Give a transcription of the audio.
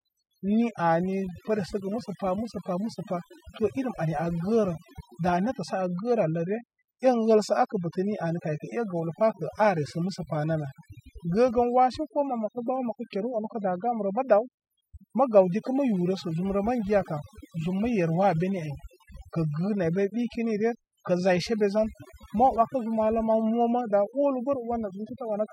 ən niŋ ani pə resəgə musə pa, musə pa, musə pa. To irim ani aa gəərə, da netə sə aa gərə ari rə ryə. En jhəl sə akə bətə niy ani kə aikə e gəwlə pa kə aa resə musə pa namya? Gəgən waashe ko man məkə gbaaw məkə keru wanu kə də gamrə mə daw, mə gaw dikə mə yurə sə zum rə mə giyaka, zum mə yer waa beni ai kə gɨɨ nar bay ɓɨkini ryə kə zayse be zan. Ma wakə zumalə maw, mo ma dā olu bərə wan nə zul tetə wanə